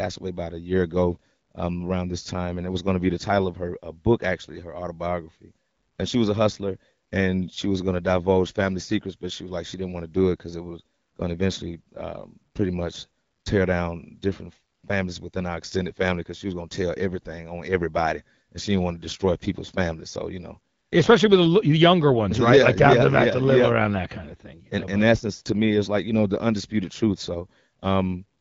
passed away about a year ago um, around this time, and it was going to be the title of her a book, actually, her autobiography. And she was a hustler, and she was going to divulge family secrets, but she was like she didn't want to do it because it was going to eventually um, pretty much tear down different families within our extended family because she was going to tell everything on everybody, and she didn't want to destroy people's families. So you know, especially with the younger ones, right? Yeah, like to have yeah, them have yeah, to live around that kind of thing. In, know, in essence, to me, it's like you know the undisputed truth. So, um,